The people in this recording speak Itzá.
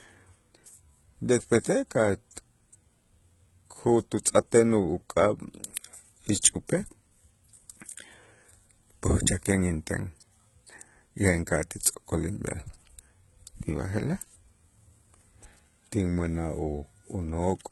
despuese ka' jututz'ajten uk'ab' ixch'upej puuchajken inten ya inka'aj ti tz'o'kol inb'el y b'aje'laj tinmänaj u- unok',